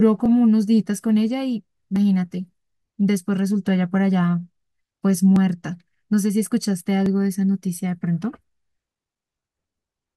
como unos días con ella y imagínate, después resultó ella por allá pues muerta. No sé si escuchaste algo de esa noticia de pronto.